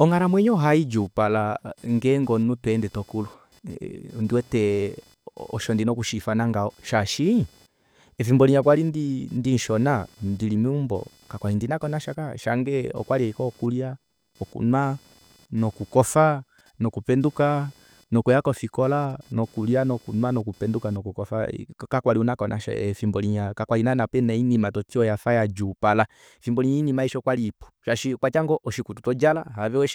Onghalamwenyo ohaidjuupala ngenge omunhu tweende tokulu ondiwete osho ndina okushiifana ngaho shaashi efimbo linya kwali ndimushona ndili eumbo kakwali ndina konasha kaya shange okwali ashike okulya okunwa nokukofa nokupenduka nokuya kofikola nokulya, nokunwa nokupenduka nokaya kofikola kakwali naana pena oinima ngeno toti oyafa yandjuupala efimbo linya oinima aishe okwali ipu shaashi okwatya ngoo oshikutu todjala haave